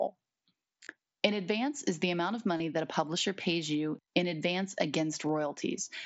An advance is the amount of money that a publisher pays you in advance against royalties.